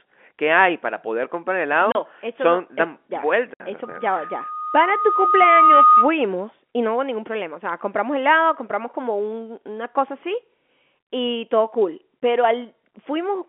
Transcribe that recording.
que hay para poder comprar helado no, son, dan vueltas. Eso, ya, ya. Para tu cumpleaños fuimos y no hubo ningún problema. O sea, compramos helado, compramos como una cosa así y todo cool. Pero al, fuimos